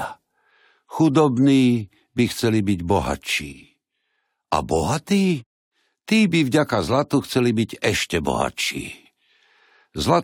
Chudobní by chceli byť bohatší. A bohatí? Tí by vďaka zlatu chceli byť ešte bohatší. Zlato